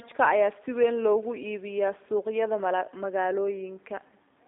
ayaa si weyn loogu iibiyaa suuqyada magaalooyinka.